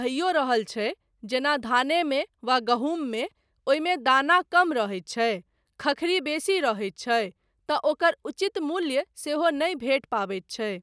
भइयो रहल छै जेना धानेमे वा गहूँममे, ओहिमे दाना कम रहैत छै, खखरी बेसी रहैत छै तँ ओकर उचित मूल्य सेहो नहि भेट पबैत छै।